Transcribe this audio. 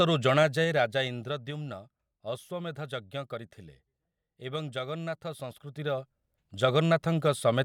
ଜଣାଯାଏ ରାଜା ଇନ୍ଦ୍ରଦ୍ୟୁମ୍ନ ଅଶ୍ୱମେଧ ଯଜ୍ଞ କରିଥିଲେ ଏବଂ ଜଗନ୍ନାଥସଂସ୍କୃତିର ଜଗନ୍ନାଥଙ୍କ ସମେତ